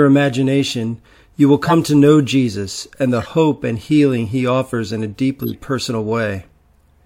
imagination, you will come to know Jesus and the hope and healing he offers in a deeply personal way.